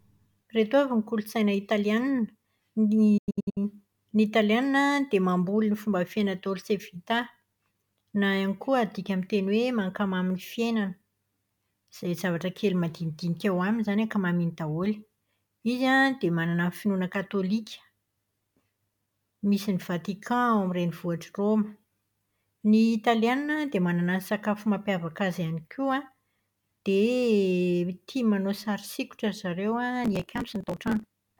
Ireto avy ny kolotsaina italiana. Ny ny italiana dia mamboly ny fomba fiaina "dolce vita" na ihany koa adika amin'ny teny hoe "mankamamy ny fiainana". Izay zavatra kely madinidinika ao aminy izany ankamamiany daholo. Izy an dia manana finoana katolika, misy ny Vatican ao amin'ny renivohitr'i Roma. Ny italiana dia manana ny sakafo mampiavaka azy ihany koa dia tia manao sary sikotra ry zareo an, ny akanjo sy ny tao-trano.